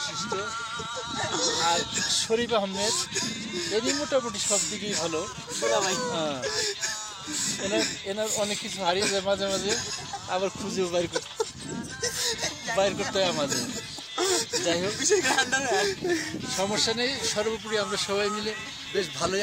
বৈশিষ্ট্য আর শরীফ আহমেদ এদিন মোটামুটি সব দিকেই ভালো হ্যাঁ এনার এনার অনেক কিছু হারিয়ে যায় মাঝে মাঝে আবার খুঁজেও বাইর করতে বাইর করতে হয় আমাদের যাই হোক সমস্যা নেই সর্বোপরি আমরা সবাই মিলে বেশ ভালোই